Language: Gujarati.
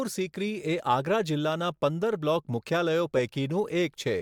સિક્રી એ આગરા જિલ્લાના પંદર બ્લોક મુખ્યાલયો પૈકીનું એક છે.